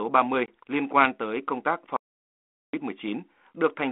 30 liên quan tới công tác phòng COVID-19 được thành